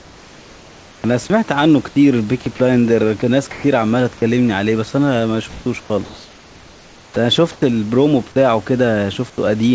انا سمعت عنه كتير بيكي بلايندر كان ناس كتير عمالة تكلمني عليه بس انا ما شفتوش خالص انا شفت البرومو بتاعه كده شفته قديم